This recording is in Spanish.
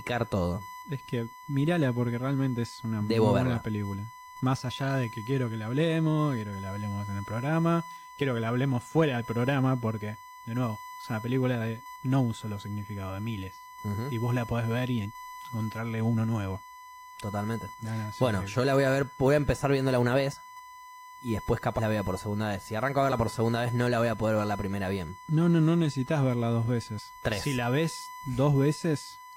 todo. Es que mírala porque realmente es una buena película más allá de que quiero que la hablemos, quiero que la hablemos en el programa, quiero que la hablemos fuera del programa, porque, de nuevo, es una película de no uso solo significado, de miles. Y vos la podés ver y encontrarle uno nuevo. Totalmente. bueno, yo la voy a ver, voy a empezar viéndola una vez y después capaz la vea por segunda vez. Si arranco a verla por segunda vez, no la voy a poder ver la primera bien. No, no, no necesitas verla dos veces. Tres. Si la ves dos veces